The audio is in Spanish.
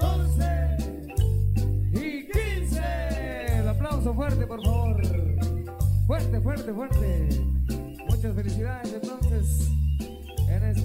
fuerte, Muchas felicidades entonces en